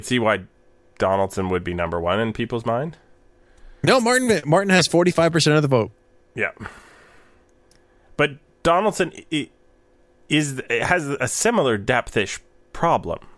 see why Donaldson would be number one in people's mind. No, Martin. Martin has forty five percent of the vote. Yeah, but Donaldson is it has a similar depthish problem.